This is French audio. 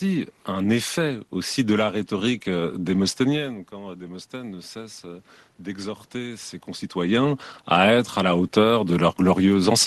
un effet aussi de la rhétorique euh, démosthénienne, quand Démosthène ne cesse d'exhorter ses concitoyens à être à la hauteur de leurs glorieux